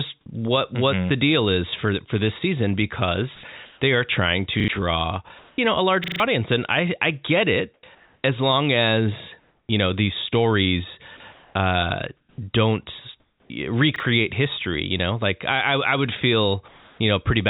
just what what mm-hmm. the deal is for for this season because they are trying to draw you know a larger audience and I I get it as long as you know these stories uh, don't recreate history you know like I, I would feel you know pretty